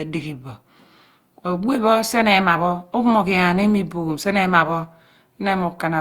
dighi bo awe pho sien ema pho upomoghi ani imi iboom sien ema pho sien ema okana